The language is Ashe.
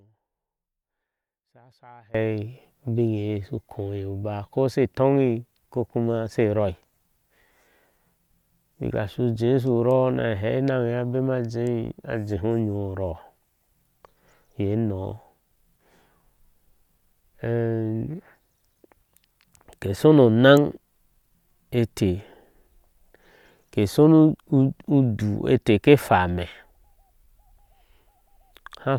ahei uhiŋe ye ushu khui iye uba. ko she toŋi kokuma she roi bika shu jee shu roo na hee eneŋ eye a bema a jei a jehe onyoh oroo iye enɔoh ke shone onaŋ eteh ke shonu udu eteh ke hwa ame hasu